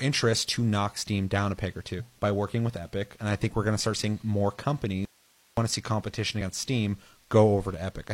interest to knock Steam down a peg or two by working with Epic. And I think we're going to start seeing more companies want to see competition against Steam go over to Epic. I